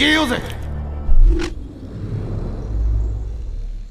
げようぜ